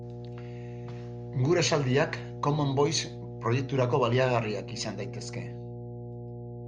Gure esaldiak Common Voice proiekturako baliagarriak izan daitezke.